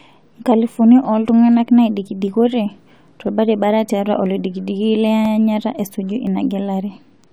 Nkalifuni oltunganak naidikidikote tobaribara tiatua olodikidiki le anyata esuju ina gelare.